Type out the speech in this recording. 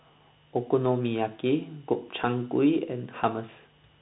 Okonomiyaki Gobchang Gui and Hummus